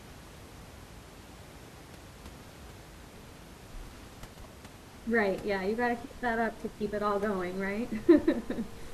Right. Yeah, you got to keep that up to keep it all going, right?